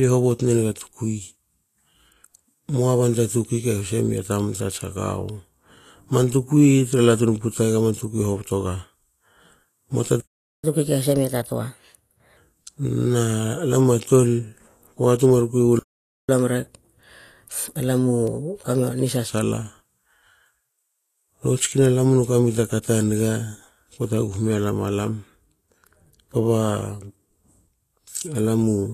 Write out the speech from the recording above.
hovoto ga tukui. mua ban tu tukui ke huse mi a tamta tsa kawu. man tukui tra latun puta gaman tukui hobto ga. muata tua ke huse mi ta toa." na lam a tol. pota tu mar kui walam rek alamu kami ani sasala notsikina lam munu kami taka ta niga ko taguhu mialam alam kba a lamu